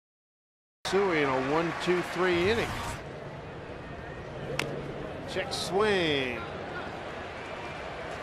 Matsui in a one-two-three inning. Check swing.